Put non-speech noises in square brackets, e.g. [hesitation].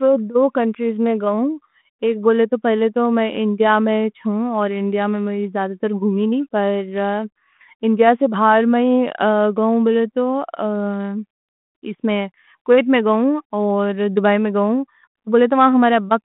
دو کنٹریز میں گوں، ایک بولے تو پہلے تو میں انڈیا میں ہوں۔ اور انڈیا میں میں زیادہ تر گھومے نہیں۔ انڈیا سے باہر میں گوں بولے تو [hesitation] اس میں کویت میں گوں اور دبئی میں گوں بولے تو وہاں ہمارے [hesitation] ابا